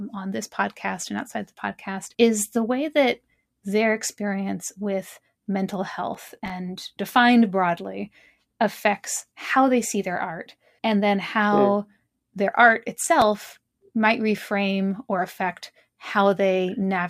on this podcast and outside the podcast is the way that their experience with mental health and defined broadly affects how they see their art and then how hmm. their art itself might reframe or affect how they